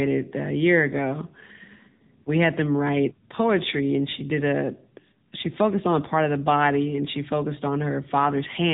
a year ago. We had them write poetry, and she did a, she focused on a part of the body and she focused on her father's